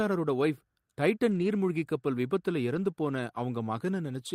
பணக்காரரோட wife Titan நீர் மூழ்கிக் கப்பல் விபத்துல இறந்து போன அவங்க மகன நெனச்சு